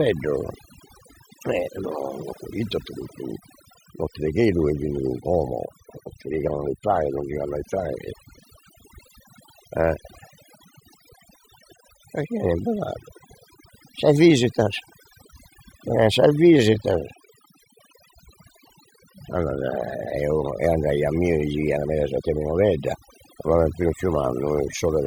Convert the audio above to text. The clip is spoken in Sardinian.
minoreddos, e no no che fit totu custu, Notte de chelu est bennidu como e sas visitas faghian sas visitas e andaia a mie mi gighian meda a se tia Minoredda sa mama 'e Pinucciu Mannu, sorre de